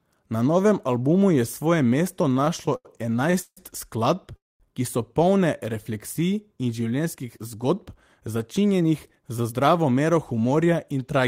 Na novem albumu je svoje mesto našlo enajst skladb, ki so polne refleksij in življenjskih zgodb, začinjenih z zdravo mero humorja in